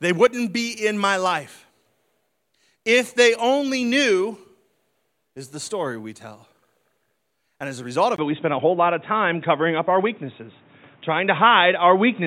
They wouldn't be in my life. If they only knew, is the story we tell. And as a result of it, we spend a whole lot of time covering up our weaknesses, trying to hide our weaknesses